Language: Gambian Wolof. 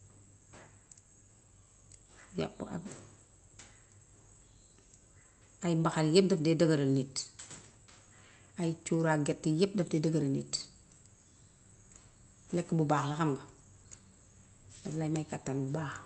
Na ka am. Ay mbaxal yooy yépp daf dee dëgërël nit. Ay cuuraay gerte yépp daf dee dëgërël nit. Lekk bu baax la xam nga. Daf lay may kartan bu baax.